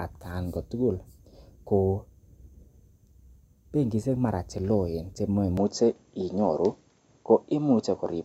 atkan kotugul ko benkishek mara che loen chemoimuche inyoru koimuche koribun